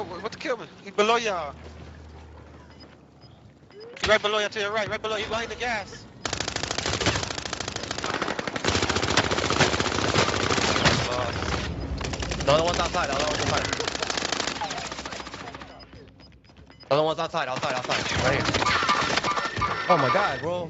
what killed me? He's below y'all. right below you to your right, right below you behind the gas. The other one's outside, the other one's outside. The other one's outside, outside, outside. Right here. Oh my god, bro.